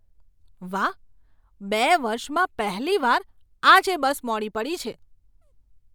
વાહ, બે વર્ષમાં પહેલી વાર આજે બસ મોડી પડી છે.